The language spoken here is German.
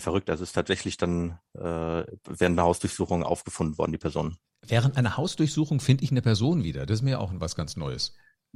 verrückt. Also es ist tatsächlich dann äh, während einer Hausdurchsuchung aufgefunden worden, die Person. Während einer Hausdurchsuchung finde ich eine Person wieder. Das ist mir auch was ganz Neues.